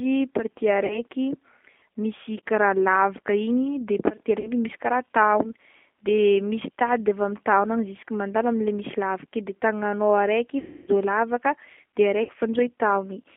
izy, party araiky misy karaha lavaka igny de party aray ndray misy karaha tahogny, de misy tady avy amy tahogny jusk'a mandalo amle misy lavaka i de tagnagnao araiky fanjoy lavaka de araiky fanjoy tahogny